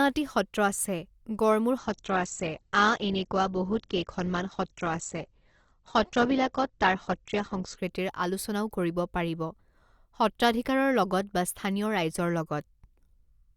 সত্ৰ আছে, গড়মূৰ সত্ৰ আছে আ এনেকুৱা বহুত কেইখন সত্ৰ আছে, সত্ৰবিলাকত তাৰ সত্ৰীয়া সংস্কৃতিৰ আলোচনাও কৰিব পাৰিব সত্ৰাধিকাৰৰ লগত বা স্থানীয় ৰাইজৰ লগত